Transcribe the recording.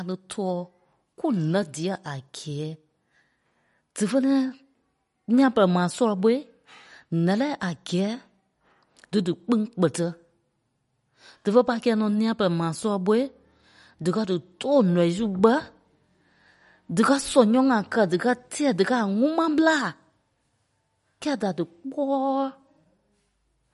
tɔ̂ɔ kú lɛ́ dia a gɛɛ dife nia- nia-pɛ́lɛ maa sɔlɔ ɓôi lɛlɛɛ a gɛɛ dí díkpîŋ kpɛ́tɛ. Dífe pâi kɛ́ nɔ́ nia-pɛ́lɛ maa sɔlɔ ɓôi díkɛ dí too nɔii su bɛi díkɛ sɔnyɔ̂ŋ-ŋai kɛ́ díkɛ tɛ̀ɛ díkɛ a ŋuma ɓéla. Kɛ́ɛ da díkpɔɔi